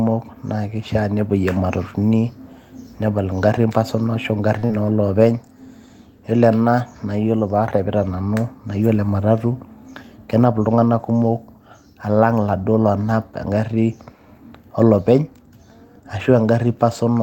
kumok naa kishaa nepuoyie matatuni ,nepal ingal personal ashu ingarin oloopeny. yiolo ena naa iyiolo parepita nanu naa iyiolo ematatu kenapu iltunganak kumok alang iladuo lonap engari olopeny ashu engari personal